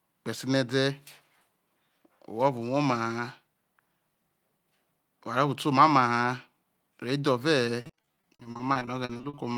gbe ede, ohwo evo nwa oma ha oware ovo te omai oma na ma wo idhove he yo omamo oware no oghene o ru ke ome